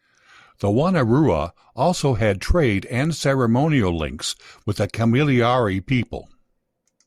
The Wonnarua also had trade and ceremonial links with the Kamilaroi people.